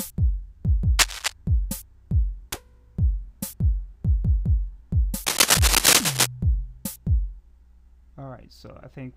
so I think